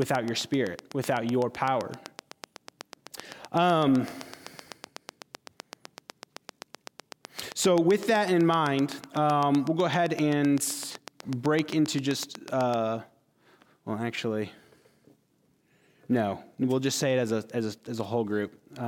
without your spirit, without your power. Um, so, with that in mind, um, we'll go ahead and break into just uh, well, actually, no. We'll just say it as a, as a, as a whole group uh,